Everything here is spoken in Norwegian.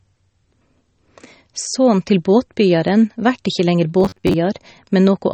Son til båtbyggjaren vert ikkje lenger båtbyggjar, men noko